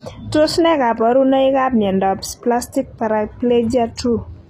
Tos ne kaborunoikab miondop spastic paraplegia 2?